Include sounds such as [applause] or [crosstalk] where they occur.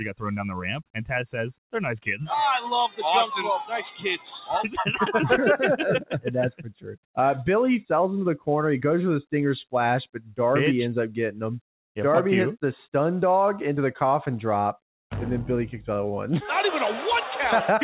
got thrown down the ramp, and Taz says, "They're nice kids." I love the Austin. Gun Nice kids. and that's for sure. Uh, Billy sells into the corner. He goes for the stinger splash, but Darby Bitch. ends up getting him. Yeah, Darby hits the stun dog into the coffin drop and then Billy kicks out a one. [laughs] Not even a one count, [laughs]